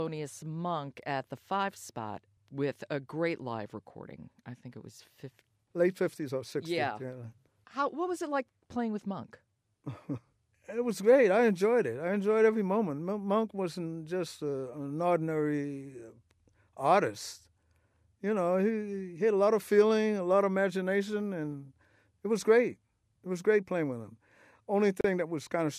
Thelonious Monk at the Five Spot with a great live recording. I think it was 50. Late 50s or 60s. Yeah. yeah. How, what was it like playing with Monk? it was great. I enjoyed it. I enjoyed every moment. Monk wasn't just a, an ordinary uh, artist. You know, he, he had a lot of feeling, a lot of imagination, and it was great. It was great playing with him. Only thing that was kind of